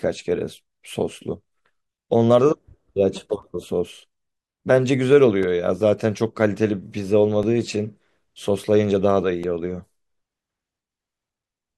birkaç kere soslu. Onlarda da ya çikolatalı sos. Bence güzel oluyor ya. Zaten çok kaliteli bir pizza olmadığı için soslayınca daha da iyi oluyor.